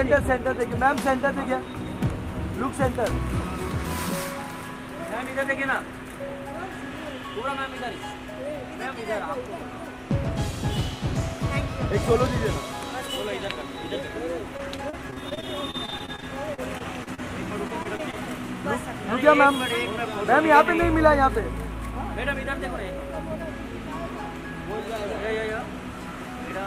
centre Ma'am, देखिए ma'am look centre ma'am इधर देखिए ना पूरा मैम इधर मैम इधर आपको एक सोलो दीजिए ना सोलो इधर कर इधर रुकिए मैम मैम यहाँ पे नहीं मिला यहाँ पे मैडम इधर देखो ना